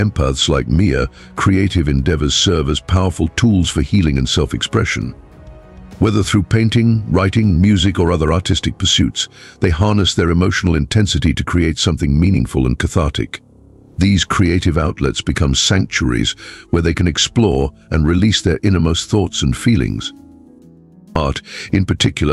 empaths like Mia, creative endeavors serve as powerful tools for healing and self-expression. Whether through painting, writing, music or other artistic pursuits, they harness their emotional intensity to create something meaningful and cathartic. These creative outlets become sanctuaries where they can explore and release their innermost thoughts and feelings. Art, in particular,